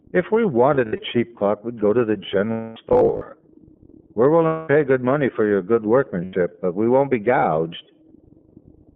If we wanted a cheap clock, we'd go to the general store. We're willing pay good money for your good workmanship, but we won't be gouged.